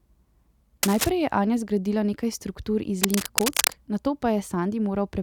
Najprej je Anja zgradila nekaj struktur iz link kock, nato pa je Sandi moral